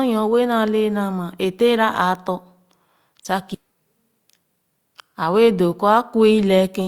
nyorue naale naa a ma a tera aa tɔ̄ sa kii a wɛɛ doo kɔ a kue leekèn